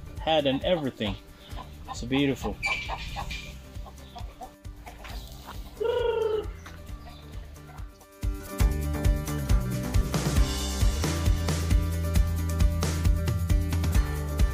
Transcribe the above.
head and everything it's beautiful